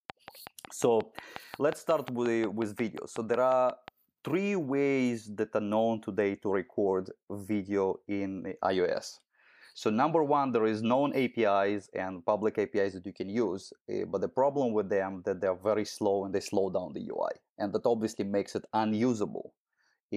So let's start with with video. So there are three ways that are known today to record video in iOS. So number one, there is known APIs and public APIs that you can use, eh, but the problem with them that they're very slow and they slow down the UI, and that obviously makes it unusable